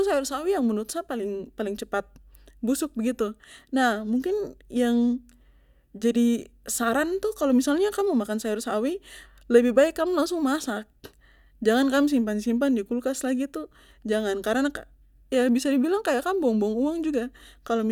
sayur sawi yang menurut sa paling paling cepat busuk begitu nah mungkin yang jadi saran tuh kalo misalnya kam mo makan sayur sawi lebih baik kam langsung masak jangan kam simpan simpan dikulkas lagi tuh jangan karena bisa di bilang kam buang buang uang juga kalo